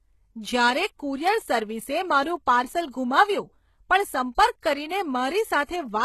જ્યારે કુરિયર સર્વિસે મારું પાર્સલ ગુમાવ્યું પણ સંપર્ક કરીને મારી સાથે